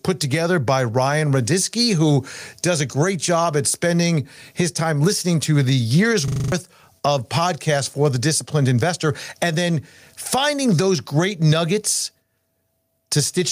put together by Ryan Radisky, who does a great job at spending his time listening to the year's worth of podcasts for the disciplined investor and then finding those great nuggets to stitch